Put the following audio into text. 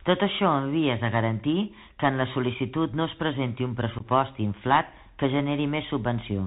Tot això en vies a garantir que en la sol·licitud no es presenti un pressupost inflat que generi més subvenció.